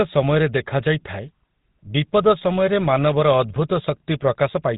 ସମୟରେ ଦେଖାଯାଇଥାଏ, ବିପଦ ସମୟରେ ମାନବର ଅଦ୍ଭୁତ ଶକ୍ତି ପ୍ରକାଶ